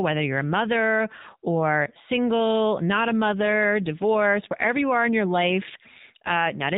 whether you're a mother or single, not a mother, divorced, wherever you are in your life, uh, not